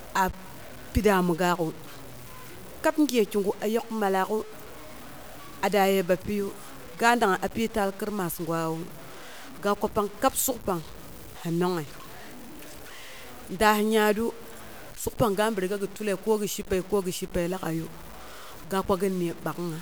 a pi damu gaak'u, kab gye kigu ayok mallaak'u, a daye bapyiyu, ga dangngəi ye bapyiyu ga kwa, pang kab suk pang sɨ nongngəi, daas yaatru suk pang ga bi riga gi tule ko gi shipəi ko gi shipəi lag'aiyu ga kwa ginni bak'ungnga.